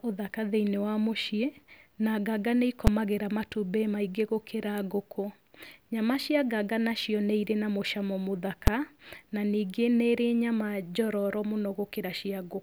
ũthaka thĩiniĩ wa muciĩ na nganga nĩikomagĩra matumbĩ maingĩ gũkĩra ngũkũ. Nyama cia nganga nacio nĩ irĩ na mucamo mũthaka na ningĩ nĩ ĩrĩ nyama njororo mũno gũkĩra cĩa